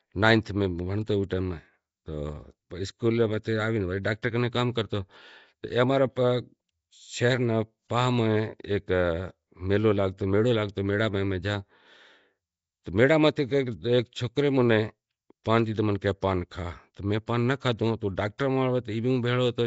نائینتھ میں بھنڑتو تو اسکول ماں آوے پسے ڈاکٹر کنیں کام کرتو۔ شہر میں ہیک عام میڑو لاگتو میڑے ماتھے ہیک سوکریے منیں کہیو کہ پان کھا۔ ڈاکٹر بھی میں بھیگو ہتو